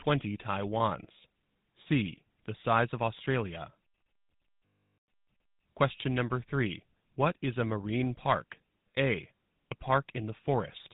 20 Taiwans. C. The size of Australia. Question number three What is a marine park? A. A park in the forest.